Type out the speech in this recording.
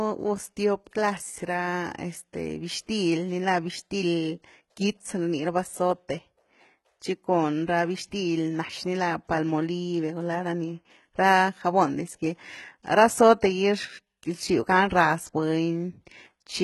gus tiop clas ra este bixtil, ni la bixtil quitz ni rni raba zote, tchi cun ra bixtil nax ni lá palmolive, gulá ra ni, ra jabon diz gy, ra zote gy rxiw gani raz buny, tchi